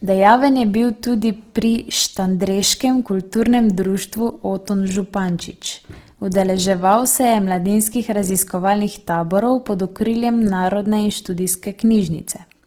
Dejaven je bil tudi pri štandreškem kulturnem društvu Oton Župančič, udeleževal se je mladinskih raziskovalnih taborov pod okriljem Narodne in študijske knjižnice.